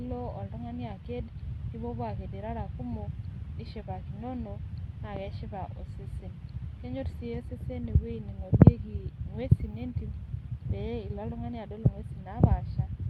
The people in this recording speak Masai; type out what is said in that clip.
nipuopuo aing'or irara kumok nishipakinono naa kenyor sii osesen nepui aingor ing'uesin entim pee ilo oltung'ani adol ing'uesin naapasha.